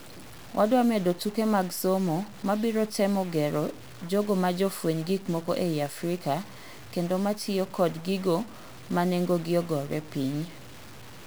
Wadwa medo tuke mag somoi mabiro temo gero jogo majofueny gik moko ei Africa kendo matiyo kod gigo manengogi ogore piny.